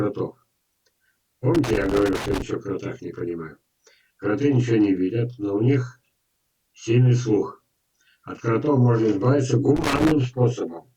кротов. Помните, я говорил, что я ничего о кротах не понимаю? Кроты ничего не видят, но у них сильный слух. От кротов можно избавиться гуманным способом.